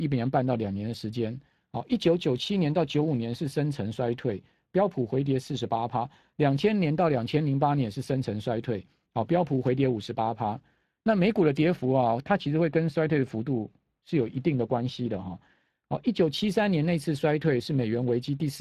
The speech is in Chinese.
一年半到两年的时间，好一九九七年到九五年是深层衰退，标普回跌四十八趴；两千年到两千零八年是深层衰退，好标普回跌五十八趴。那美股的跌幅啊，它其实会跟衰退的幅度。是有一定的关系的哈，好，一九七三年那次衰退是美元危机第四